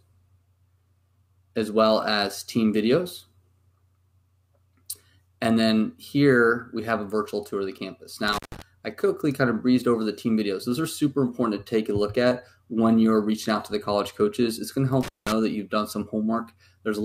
as well as team videos. And then here we have a virtual tour of the campus. Now, I quickly kind of breezed over the team videos. Those are super important to take a look at when you're reaching out to the college coaches. It's going to help know that you've done some homework. There's a